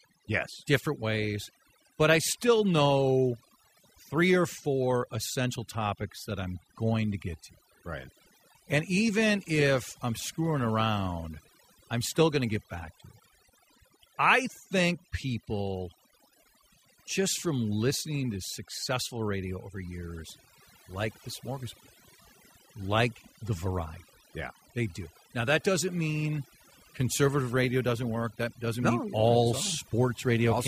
Yes. Different ways. But I still know three or four essential topics that I'm going to get to. Right. And even if I'm screwing around, I'm still going to get back to it. I think people, just from listening to successful radio over years, like the smorgasbord, like the variety. Yeah. They do. Now, that doesn't mean conservative radio doesn't work. That doesn't no, mean all sports radio all